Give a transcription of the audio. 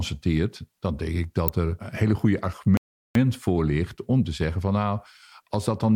constateert, dan denk ik dat er een hele goede argument voor ligt om te zeggen van nou, als dat dan